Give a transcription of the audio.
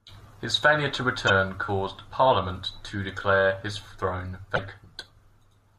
His failure to return caused Parliament to declare his throne vacant.